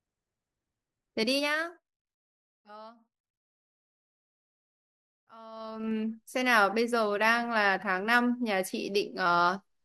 Thế đi nhá. Ờ, ờ, xem nào, bây giờ đang là tháng năm nhà chị định ờ,